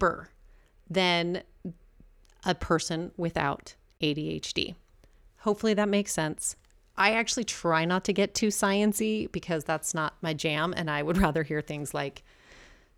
deeper than a person without ADHD. Hopefully that makes sense. I actually try not to get too sciency because that's not my jam and I would rather hear things like